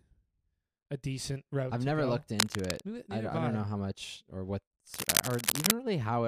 a decent route. I've never go. looked into it. I, I don't know how much or what or even really how